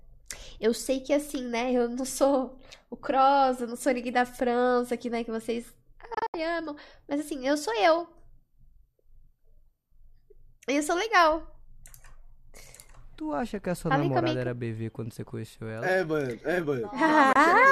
Eu sei que assim, né? Eu não sou o Cross, eu não sou ninguém da França, que, né, que vocês. Ai, amam. Mas assim, eu sou eu. eu sou legal. Tu acha que a sua Fala namorada era BV quando você conheceu ela? É, mano, é, mano. Ah,